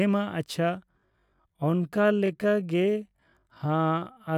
ᱦᱮᱸᱢᱟ ᱟᱪᱪᱷᱟ, ᱚᱱᱠᱟ ᱞᱮᱠᱟ ᱜᱮ ᱦᱟᱸᱜ